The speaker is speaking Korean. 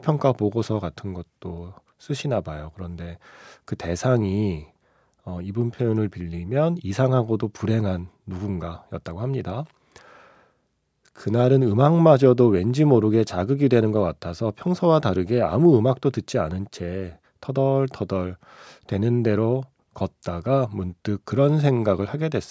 심리평가 보고서 같은 것도 쓰시나 봐요. 그런데 그 대상이 어, 이분 표현을 빌리면 이상하고도 불행한 누군가였다고 합니다. 그날은 음악마저도 왠지 모르게 자극이 되는 것 같아서 평소와 다르게 아무 음악도 듣지 않은 채 터덜터덜 되는 대로 걷다가 문득 그런 생각을 하게